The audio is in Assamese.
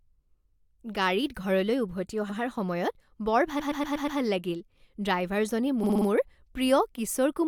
গাড়ীত ঘৰলৈ উভতি অহাৰ সময়ত বৰ ভাল লাগিল। ড্ৰাইভাৰজনে মোৰ প্ৰিয় কিশোৰ